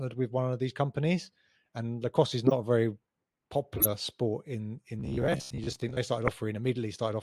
with one of these companies and lacrosse is not a very popular sport in in the US and you just think they started offering immediately started